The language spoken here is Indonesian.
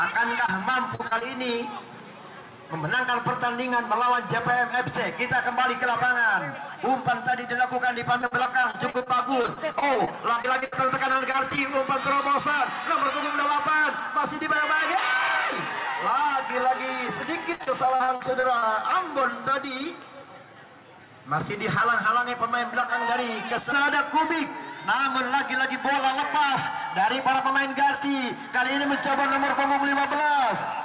akankah mampu kali ini memenangkan pertandingan melawan JPM FC. Kita kembali ke lapangan. Umpan tadi dilakukan di panggung belakang cukup bagus. Oh, lagi-lagi datang tekanan Garci umpan terobosan. Nomor punggung 8 masih dibayang-bayang. Lagi-lagi sedikit kesalahan saudara Ambon tadi masih dihalang-halangi pemain belakang dari kesenada Kubik. Namun lagi-lagi bola lepas dari para pemain Garci. Kali ini mencoba nomor punggung 15.